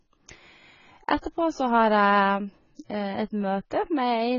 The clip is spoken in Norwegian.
Etterpå så har jeg et møte med ei